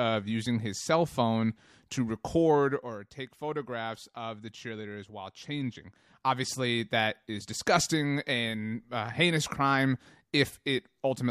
of using his cell phone to record or take photographs of the cheerleaders while changing. Obviously, that is disgusting and heinous crime if it ultimately